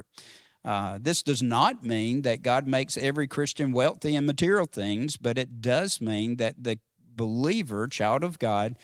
Uh, this does not mean that God makes every Christian wealthy in material things, but it does mean that the believer, child of God,